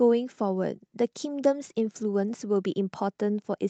going forward the kingdom's influence will be important for